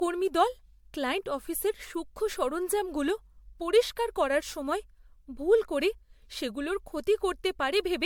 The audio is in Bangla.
দল ক্লায়েন্ট অফিসের সূক্ষ্ম সরঞ্জামগুলো পরিষ্কার করার সময় ভুল করে সেগুলোর ক্ষতি করতে পারে ভেবে